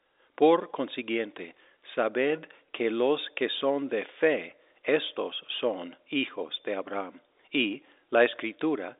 Por consiguiente, sabed que los que son de fe, estos son hijos de Abraham. Y la escritura,